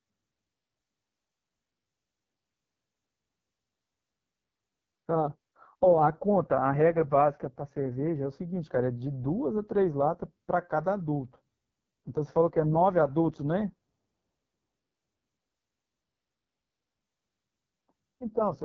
Tá. Ó, a conta, a regra básica para cerveja é o seguinte, cara, é de duas a três latas para cada adulto. Então você falou que é nove adultos, né? Então, se